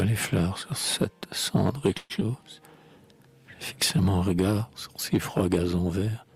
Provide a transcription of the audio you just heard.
les fleurs sur cette cendre éclose. Je fixais mon regard sur ces froids gazons verts.